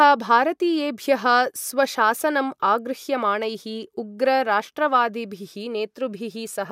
भारतीयेभ्यः स्वशासनम् आगृह्यमाणैः उग्र राष्ट्रवादिभिः नेतृभिः सह